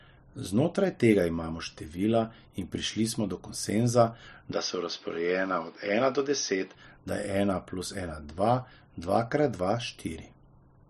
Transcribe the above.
Znotraj tega imamo števila in prišli smo do konsenza, da so razporejena od ena do deset, da je ena plus ena dva, dva krat dva štiri.